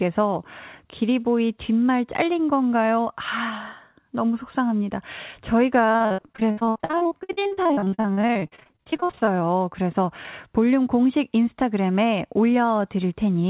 기리보이 뒷말 잘린 건가요? 아. 너무 속상합니다. 저희가 그래서 따로 끝인사 영상을 찍었어요. 그래서 볼륨 공식 인스타그램에 올려드릴 테니